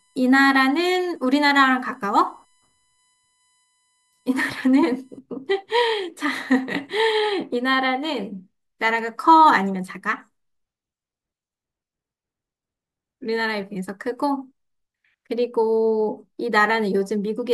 이 나라는 우리나라랑 가까워? 이 나라는 자, 이 나라는 나라가 커 아니면 작아? 우리나라에 비해서 크고 그리고 이 나라는 요즘 미국이랑